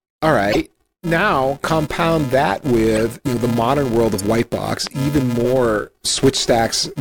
All right now compound that with you know the modern world of white box even more switch stacks